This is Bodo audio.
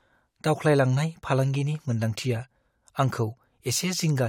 दावख्लायलांनाय फालांगिनि मोनदांथिया आंखौ एसे जिंगा